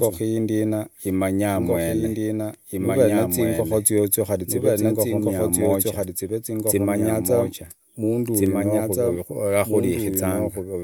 Ingokhoo inendena imanyaa mwenee. nuuee netsingukhoo tsowee khali tsiree tsingokhoo mia moja. tsimanyaa tsa muntu oyuu noo